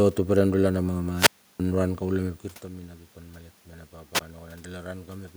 tupere nudala na magamagana nunuran kaule mep kir ta minatutan malet mena pakapakana kondika dala ran ka mep